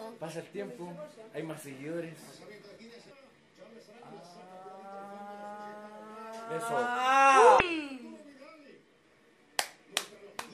Eso. ¡Uy!